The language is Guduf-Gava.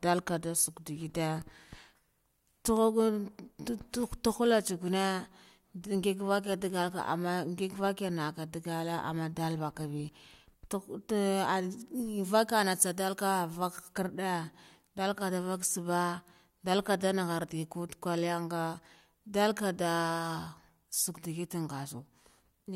ndolka dah sugh ta gede ntsuhu gin tugh tuwala ntsa gine ngig nvaka dagalka amman nvaka annaha amma dalbakabe, tugh te ah pe vakana tsadaka nvah nha kor de dalka de suba ndalka da ngharde kude kwaliyan ga, ndalka dah ah sag duguntin ngathu.